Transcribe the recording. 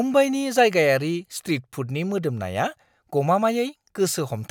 मुम्बाइनि जायगायारि स्ट्रिट फुडनि मोदोमनाया गमामायै गोसो हमथा